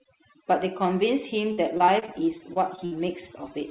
but they convince him that life is what he makes of it